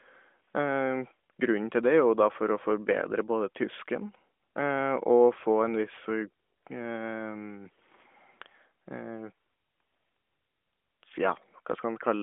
Grunnen til det er jo da for å forbedre både tysken og få en viss, ja, hva skal en kalle